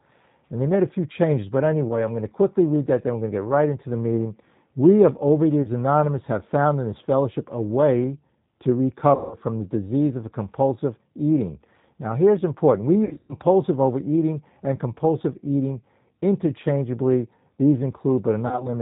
And they made a few changes, but anyway, I'm going to quickly read that, then we're going to get right into the meeting. We of Overeaters Anonymous have found in this fellowship a way to recover from the disease of compulsive eating. Now, here's important. We use compulsive overeating and compulsive eating interchangeably. These include, but are not limited